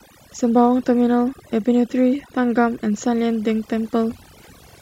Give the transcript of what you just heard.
Sembawang Terminal Avenue three Thanggam and San Lian Deng Temple